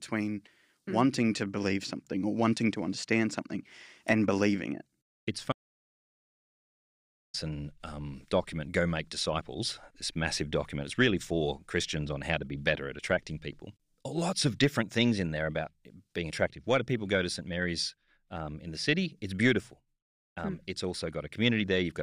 between hmm. wanting to believe something or wanting to understand something and believing it. It's funny, diocesan um, document, Go Make Disciples, this massive document. It's really for Christians on how to be better at attracting people. Oh, lots of different things in there about being attractive. Why do people go to St. Mary's um, in the city? It's beautiful. Um, hmm. It's also got a community there. You've got